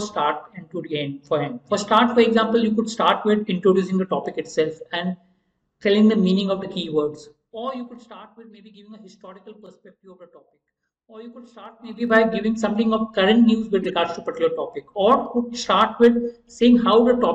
start and to end for end. For start, for example, you could start with introducing the topic itself and telling the meaning of the keywords or you could start with maybe giving a historical perspective of a topic or you could start maybe by giving something of current news with regards to a particular topic or could start with saying how the